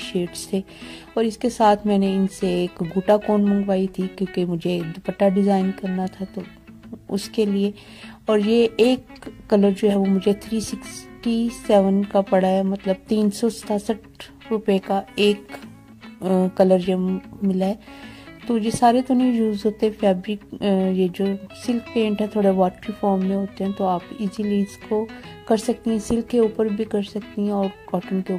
shades थे और इसके साथ मैंने इनसे एक गुटा कोन मंगवाई थी क्योंकि मुझे दुपट्टा डिज़ाइन करना था तो उसके लिए और ये एक कलर जो है वो मुझे थ्री सिक्स सिक्सटी सेवन का पड़ा है मतलब तीन सौ सतासठ रुपये का एक आ, कलर ये मिला है तो ये सारे तो नहीं यूज़ होते फैब्रिक ये जो सिल्क पेंट है थोड़ा वाटरी फॉर्म में होते हैं तो आप इजीली इसको कर सकती हैं सिल्क के ऊपर भी कर सकती हैं और कॉटन के